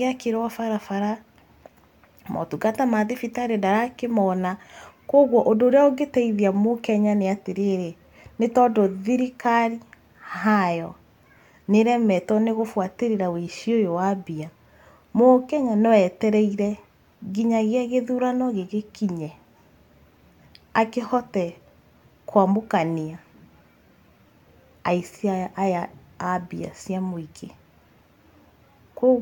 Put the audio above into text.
ndaragĩakĩrwo barabara, motungata ma thibitarĩ ndĩrakĩmona,. Koguo ũndũ ũrĩa ũngĩteithia Mũkenya nĩ atĩrĩrĩ, nĩ tondũ thirikari hayo, nĩremetwo nĩgũbuatĩrĩra wĩici ũyũ wa mbia, Mũkenya no etereire nginyagia gĩthurano gĩgĩkinye akĩhote kwamũkania aici aya aya a mbia cia mũingĩ.